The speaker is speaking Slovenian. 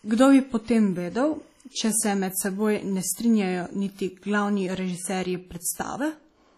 Kdo bi potem vedel, če se med seboj ne strinjajo niti glavni režiserji predstave?